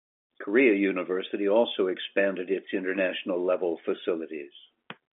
Korea University also expanded its international-level facilities.